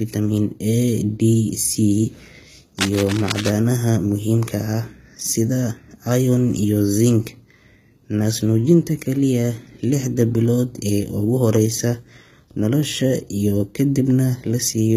vitamin A, D, C iyo macdanaha muhiimka ah sida iron iyo zinc. Naasnuujinta kaliya lixda bilood ee ugu horreysa nolosha iyo kadibna la siiyo